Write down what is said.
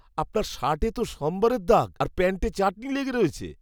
আপনার শার্টে তো সম্বরের দাগ আর প্যান্টে চাটনি লেগে রয়েছে!